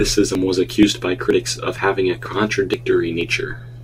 Criticism was accused by critics of having a contradictory nature.